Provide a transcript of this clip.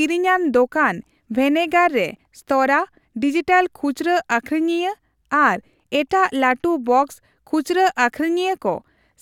ᱠᱤᱨᱤᱧᱟᱱ ᱫᱚᱠᱟᱱ ᱵᱷᱮᱱᱮᱜᱟᱨ ᱨᱮ ᱥᱛᱚᱨᱟ, ᱰᱤᱡᱤᱴᱟᱞ ᱠᱷᱩᱪᱚᱨᱟᱹ ᱟᱹᱠᱷᱨᱤᱧᱤᱭᱟᱹ ᱟᱨ ᱮᱴᱟᱜ ᱞᱟᱹᱴᱩᱼᱵᱚᱠᱥ ᱠᱷᱩᱪᱨᱟᱹ ᱟᱹᱠᱷᱨᱤᱧᱤᱭᱟᱹ ᱠᱚ